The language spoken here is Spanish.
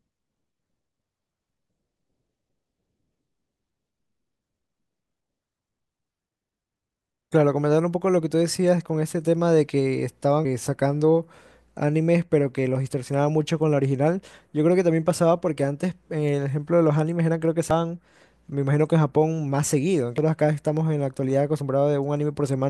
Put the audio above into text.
Claro, comentar un poco lo que tú decías con ese tema de que estaban que sacando animes, pero que los distorsionaban mucho con la original. Yo creo que también pasaba porque antes, eh, el ejemplo de los animes era creo que sacaban, me imagino que en Japón más seguido. En nosotros acá estamos en la actualidad acostumbrados de un anime por semana,